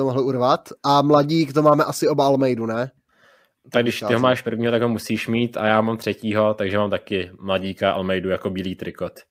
mohl urvat. A mladík, to máme asi oba Almeidu, ne? tak když ty ho máš prvního, tak ho musíš mít a já mám třetího, takže mám taky mladíka Almeidu jako bílý trikot.